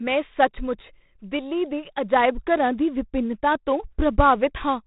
ਮੈਂ ਸੱਚਮੁੱਚ ਦਿੱਲੀ ਦੇ ਅਜਾਇਬ ਘਰਾਂ ਦੀ ਵਿਭਿੰਨਤਾ ਤੋਂ ਪ੍ਰਭਾਵਿਤ ਹਾਂ।